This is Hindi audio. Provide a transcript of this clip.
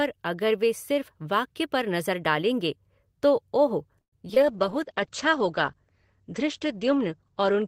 पर अगर वे सिर्फ़ वाक्य पर नज़र डालेंगे, तो ओह! यह बहुत अच्छा होगा। धृष्टद्युम्न और